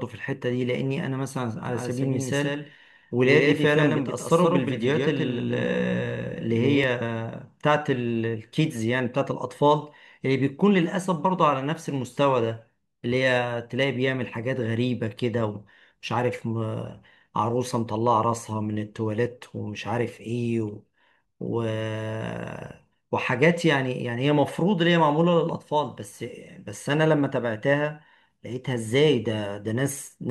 في الحته دي لاني انا مثلا على سبيل المثال ولادي فعلا بيتاثروا بالفيديوهات ال- اللي هي بتاعت ال- الكيدز يعني بتاعت الاطفال اللي بتكون للاسف برضو على نفس المستوى ده اللي هي تلاقي بيعمل حاجات غريبه كده ومش عارف م- عروسه مطلعه راسها من التواليت ومش عارف ايه و... و... وحاجات يعني يعني هي مفروض اللي هي معمولة للأطفال بس بس أنا لما تابعتها لقيتها إزاي ده ده ناس